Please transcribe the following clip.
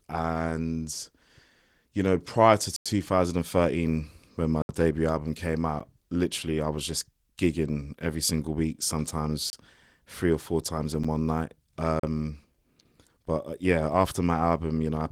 and you know, prior to 2013, when my debut album came out, literally I was just gigging every single week, sometimes three or four times in one night. Um, but uh, yeah, after my album, you know, I